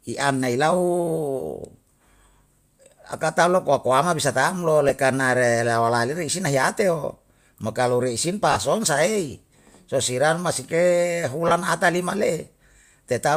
an nai lau akatalo loko akuama bisa tam lo, oleh karna re rawalaleri isin na ahiyateo, mo kalu riisin pason, saei sosiran maske hulana ata lima le'e tetap